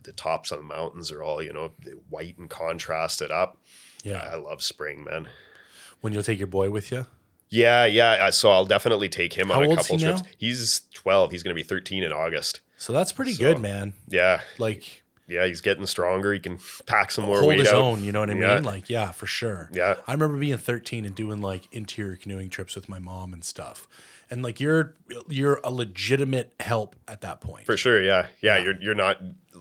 the, tops on the mountains are all you know white and contrasted up. Yeah, I love spring, man. When you'll take your boy with you? Yeah, yeah. Uh, so I'll definitely take him How on a couple he trips. Now? He's twelve. He's going to be thirteen in August. So that's pretty so, good, man. Yeah, like yeah, he's getting stronger. He can pack some more Hold weight his out. own, you know what I mean? Like, yeah, for sure. Yeah. I remember being 13 and doing like interior canoeing trips with my mom and stuff. And like you're you're a legitimate help at that point. For sure, yeah. Yeah, yeah. you're you're not uh,